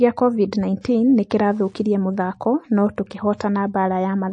gĩa covid-19 nĩkĩrathũkirie mũthako nũ tũkĩhotana bara ya